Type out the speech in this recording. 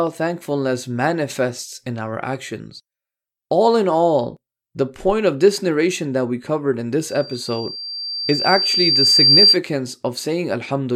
thankfulness manifests in our actions. All in all, the point of this narration that we covered in this episode is actually the significance of saying